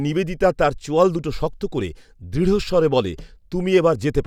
নিবেদিতা তার চোয়াল দুটো শক্ত করে দৃঢ়স্বরে বলে, “তুমি এবার যেতে